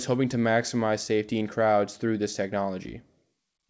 is hoping to maximize safety in crowds through this technology.